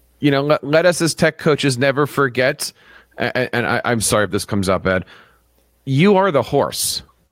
You know, let, let, us as tech coaches never forget, and, and I, I'm sorry if this comes up, Ed, you are the horse